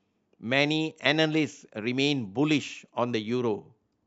many analyst a remain bullish on the euro